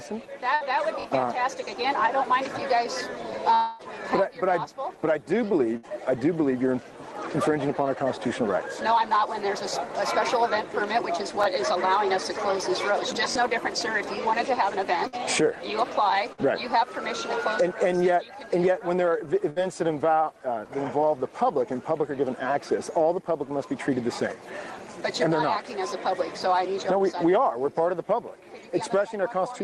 That that would be uh, fantastic. Uh, Again, I don't mind if you guys um, but I, but gospel. I but I do believe I do believe you're in, infringing upon our constitutional rights. No, I'm not when there's a, a special event permit, which is what is allowing us to close these roads. Just no different, sir. If you wanted to have an event, sure. you apply, right. you have permission to close and, and yet, and yet, when there are events that involve, uh, that involve the public and public are given access, all the public must be treated the same. But you're not, not, acting as a public, so I need your No, we, we are. We're part of the public, expressing our constitutional